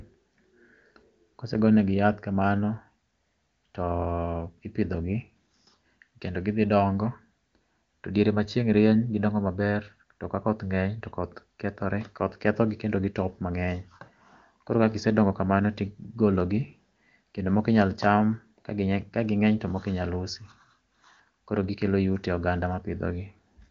kose gonegi yath kamano to ipidhogi, kendo gidhi dongo. To diere ma chieng' rieny gidongo maber, to kakoth ng'eny to koth kethore koth kethogi kendo gitop mang'eny. Koro ka gisedongo kamano to igologi kendo moko inyalo cham, kagi kaging'eny to moko inyalo usi. Koro gikelo yuto e oganda mapidhogi.